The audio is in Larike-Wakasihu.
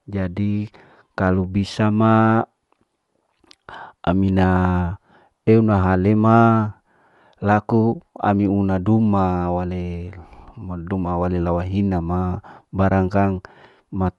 jadi kalu bisa ma amina heunahale ma laku ami uma duma wale. e duma wala hina na barangkang mati